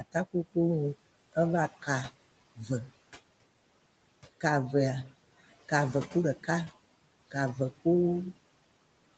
katakpo ku ame wui enyi, katatakpo ku ame eva kave. Kave ku ɖeka, kave ku